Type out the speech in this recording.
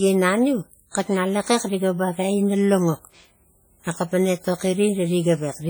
naniu xak ngalaxex riga vakina langok na xapang etoxiri nari gavex